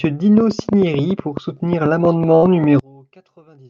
Dino Cinieri, pour soutenir l’amendement numéro quatre-vingt-dix-huit.